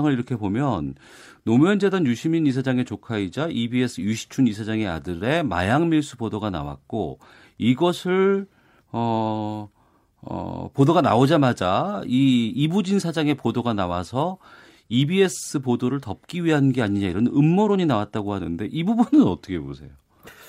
이렇게 보면 노무현 재단 유시민 이사장의 조카이자 EBS 유시춘 이사장의 아들의 마약 밀수 보도가 나왔고 이것을 어, 어 보도가 나오자마자 이 이부진 사장의 보도가 나와서 EBS 보도를 덮기 위한 게 아니냐 이런 음모론이 나왔다고 하는데 이 부분은 어떻게 보세요?